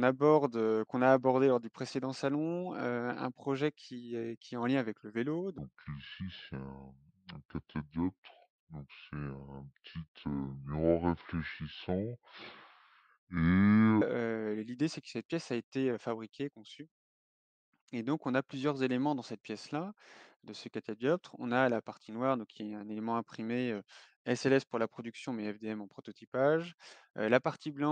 aborde, qu'on a abordé lors du précédent salon, un projet qui est en lien avec le vélo, donc ici c'est un un catadioptre, donc c'est un petit, miroir réfléchissant et l'idée, c'est que cette pièce a été, fabriquée, conçue et donc on a plusieurs éléments dans cette pièce-là, de ce catadioptre. On a la partie noire, qui est un élément imprimé, SLS pour la production, mais FDM en prototypage. la partie